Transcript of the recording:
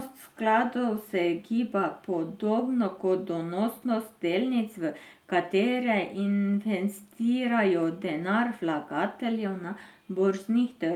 skladov se giba podobno kot donosnost delnic, v katere investirajo denar vlagateljev, na borznih